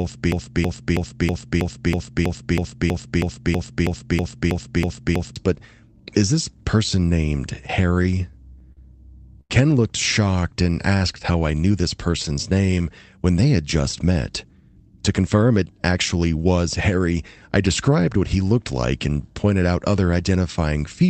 both but is this person named Harry? Ken looked shocked and asked how I knew this person's name when they had just met. To confirm it actually was Harry, I described what he looked like and pointed out other identifying